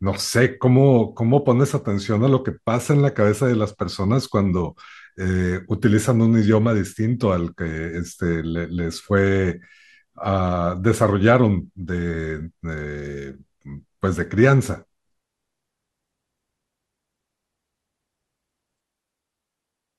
no sé cómo, cómo pones atención a lo que pasa en la cabeza de las personas cuando eh, utilizan un idioma distinto al que este, le- les fue, ah, desarrollaron de, de, pues de crianza.